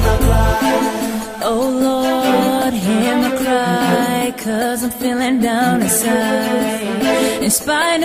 Cause I'm feeling down inside In spite